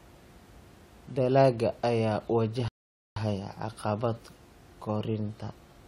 Dalagga ayaa wajahaya caqabado koritaan.